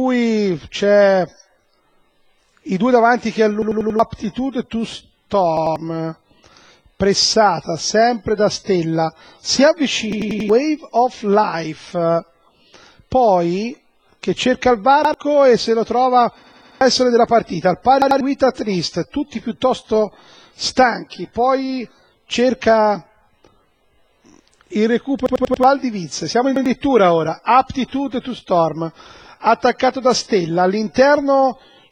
cui c'è i due davanti che allungano Aptitude to Storm pressata sempre da Stella si avvicina Wave of Life poi che cerca il varco e se lo trova può essere della partita, al pari di Witat Nist, tutti piuttosto stanchi, poi cerca il recupero Valdiviz, siamo addirittura ora, aptitude to storm, attaccato da Stella, all'interno